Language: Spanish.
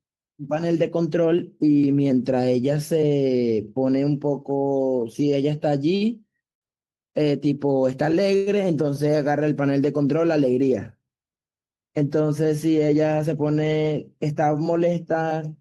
un panel de control y mientras ella se pone un poco, si ella está allí. eh, tipo, está alegre, entonces agarra el panel de control, alegría. Entonces, si ella se pone, está molesta